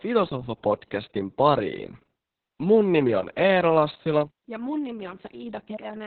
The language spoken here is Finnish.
Filosofa-podcastin pariin. Mun nimi on Eero Lassila. Ja mun nimi on Frida Kerjänen.